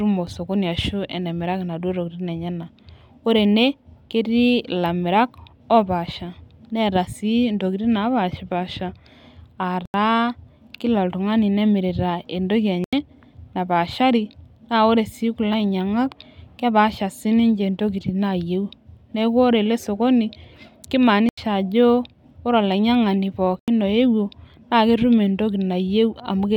osokoni ashu enemiraki inaduoo tokitin enyenak. ore ene ketii ilamirak opaasha. neeta sii ntokitin naapashipaasha.aa taa Kila oltungani nemirta entoki enye napaashari. naa ore sii kulo ainyiangak ekepaasha sii ninche ntokitin naayieu. neeku ore ele sokoni kimaanisha ajo ore olainyiangani pookin oyewuo naa ketum entoki nayieu amu